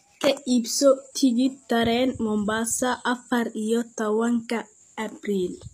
ka iibso tigidh tareen Mombasa afar iyo tawan-ka Abriil